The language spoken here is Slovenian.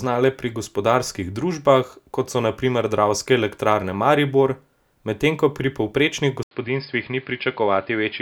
poznale pri gospodarskih družbah, kot so na primer Dravske elektrarne Maribor, medtem ko pri povprečnih gospodinjstvih ni pričakovati večjih